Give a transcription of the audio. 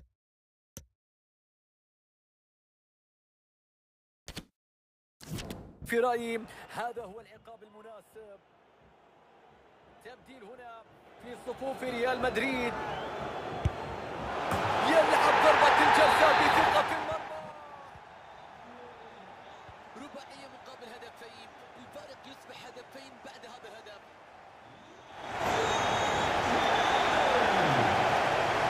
في رأيي هذا هو العقاب المناسب تبديل هنا في صفوف ريال مدريد يلعب ضربة الجزاء بثقة في المرمى رباعية مقابل هدفين الفارق يصبح هدفين بعد هذا الهدف